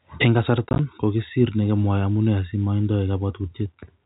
Eng kasaratan kogisir negamwae amune asimoidoi kabwatutiet?